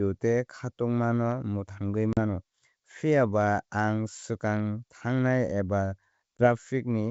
tei khatungma no mwthangwi mano. Phiyaba ang swkang thángnai eba traffic ni